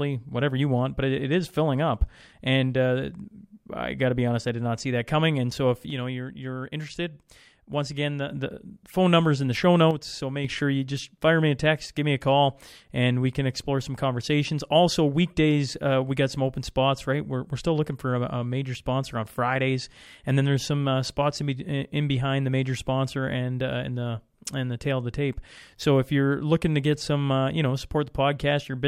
whatever you want, but it, it is filling up. And uh, I got to be honest, I did not see that coming. And so if you know you're you're interested, once again, the, the phone number's in the show notes, so make sure you just fire me a text, give me a call, and we can explore some conversations. Also, weekdays, uh, we got some open spots, right? We're, we're still looking for a, a major sponsor on Fridays, and then there's some uh, spots in, be, in behind the major sponsor and uh, in the and the tail of the tape. So if you're looking to get some, uh, you know, support the podcast, your